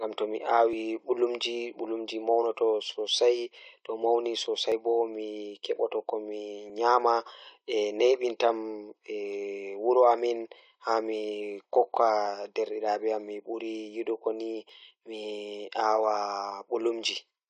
So mi waɗi woni fowru ngam hokkude ndiyam, mi ɗon waɗi. Miɗo hokkude mbodɗe fowru e cuuɗi, mi waɗi roɓɓe ngal ɗo waɗi ɗuum ngam mi njogii ngam duppeede yitteede. Mi ɗon waɗi mbodɗe ɗe joni, maanaɓe e mori